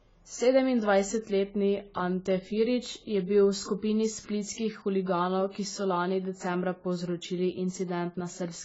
Sedemindvajsetletni Ante Firić je bil v skupini splitskih huliganov, ki so lani decembra povzročili incident na srbskem